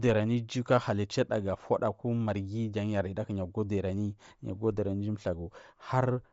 anu ijuku athai ga foda aku marghi tsan yaridaku ya godiri anuyi iju thlagu har